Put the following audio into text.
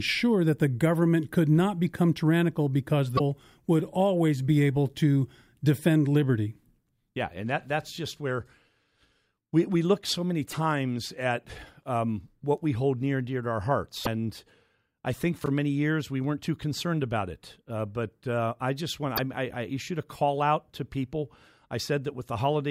ensure that the government could not become tyrannical because the people would always be able to defend liberty. Yeah, and that, that's just where we, we look so many times at um, what we hold near and dear to our hearts. And I think for many years we weren't too concerned about it. Uh, but uh, I just want I, I, I, issued a call out to people. I said that with the holiday